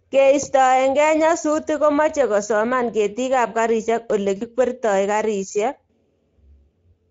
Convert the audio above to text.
Keistoekei nyasutik komoche kosoman ketikab garisiek Ole kikweritoi garisiek